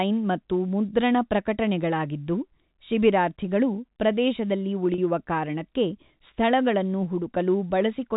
ಮತ್ತು ಮುದ್ರಣ ಪ್ರಕಟಣೆಗಳಾಗಿದ್ದು, ಶಿಬಿರಾರ್ಥಿಗಳು ಪ್ರದೇಶದಲ್ಲಿ ಉಳಿಯುವ ಕಾರಣಕ್ಕೆ ಸ್ಥಳಗಳನ್ನು ಹುಡುಕಲು